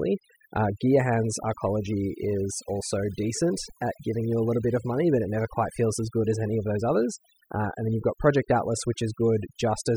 early. Uh, Gila Hands arcology is also decent at giving you a little bit of money, but it never quite feels as good as any of those others. Uh, and then you've got Project Atlas, which is good just as